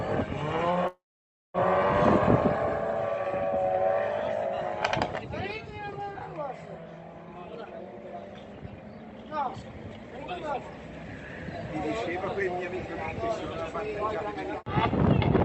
diceva quel mio amico che sono fatteggiati per